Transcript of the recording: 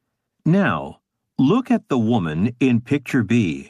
Now, look at the woman in picture B.